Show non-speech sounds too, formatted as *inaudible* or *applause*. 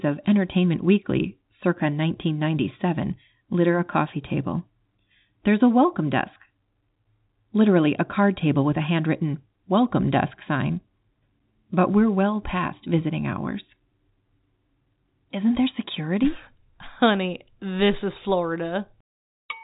of Entertainment Weekly, circa 1997, litter a coffee table. There's a welcome desk, literally a card table with a handwritten welcome desk sign. But we're well past visiting hours. Isn't there security? *laughs* Honey, this is Florida.